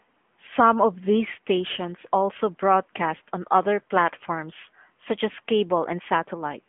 Some of these stations also broadcast on other platforms such as cable and satellite.